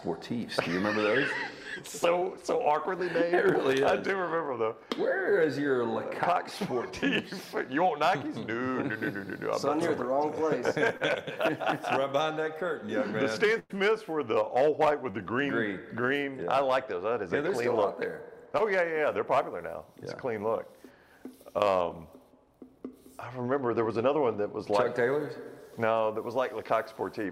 Sportifs. Do you remember those? so so awkwardly named. It really is. I do remember though. Where is your Lecoq Sportif? you want Nikes? No, no, no, no, no. no. Son, you're at the wrong place. it's right behind that curtain, young man. The Stan Smiths were the all white with the green. Green. green. Yeah. I like those. That is yeah, a clean still look. there. Oh yeah, yeah, yeah. They're popular now. Yeah. It's a clean look. Um, I remember there was another one that was Chuck like Chuck Taylor's. No, that was like Lecoq Sportif.